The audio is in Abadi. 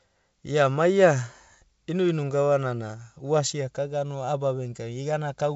ia mai ia inu inu na gava nana uasia gagana a’ababe nai akei igana, iana kau